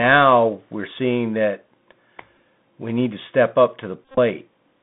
now we're seeing that we need to step up to the plate